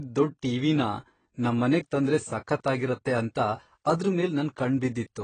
ದೊಡ್ಡ್ ಟಿ.ವಿ.ನ ನಮ್ಮನೆಗ್ ತಂದ್ರೆ ಸಖತ್ತಾಗಿರತ್ತೆ ಅಂತ ಅದ್ರ್ ಮೇಲ್ ನನ್ ಕಣ್ಣ್ ಬಿದ್ದಿತ್ತು,